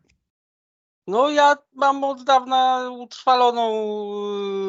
No ja mam od dawna utrwaloną